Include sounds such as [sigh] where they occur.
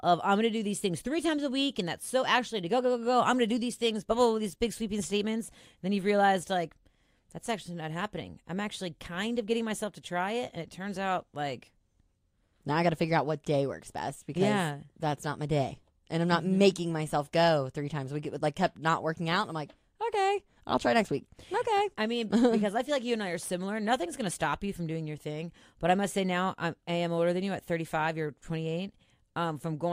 of I'm going to do these things three times a week, and that's so actually to go go go go. I'm going to do these things, blah, blah blah, these big sweeping statements. Then you've realized like that's actually not happening. I'm actually kind of getting myself to try it, and it turns out like now I got to figure out what day works best because yeah. that's not my day, and I'm not mm-hmm. making myself go three times a week. It like kept not working out. I'm like okay. I'll try next week. Okay. [laughs] I mean, because I feel like you and I are similar. Nothing's going to stop you from doing your thing. But I must say now, I'm, I am older than you at 35, you're 28. Um, from going,